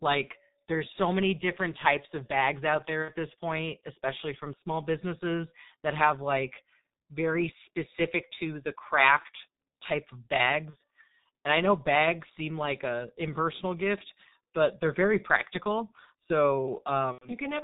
Like there's so many different types of bags out there this point, especially from small businesses that have like very specific to the craft type of bags. And I know bags seem like a impersonal gift, but they're very practical. So um, you can never